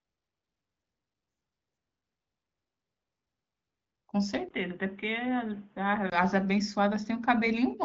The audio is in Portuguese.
Com certeza, até porque as, ah, as abençoadas têm um cabelinho